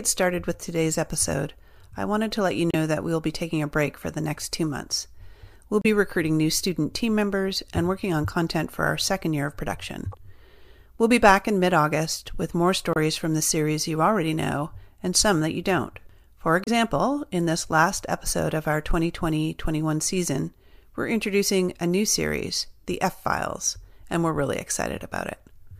started with today's episode, I wanted to let you know that we'll be taking a break for the next two months. We'll be recruiting new student team members and working on content for our second year of production. We'll be back in mid August with more stories from the series you already know and some that you don't. For example, in this last episode of our 2020 21 season, we're introducing a new series, The F Files, and we're really excited about it.